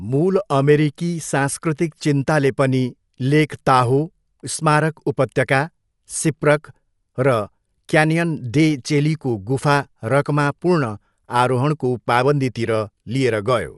मूल अमेरिकी सांस्कृतिक चिन्ताले पनि लेक ताहो, स्मारक उपत्यका, सिप्रक र क्यान्यन डे चेलीको गुफा रकमा पूर्ण आरोहणको पाबन्दीतिर लिएर गयो।